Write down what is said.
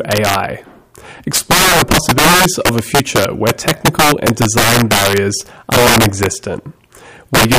AI exploring the possibilities of a future where technical and design barriers are non existent where your